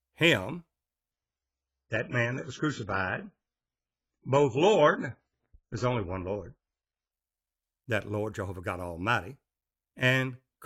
him, that man that was crucified, both Lord, there's only one Lord, that Lord Jehovah God Almighty, and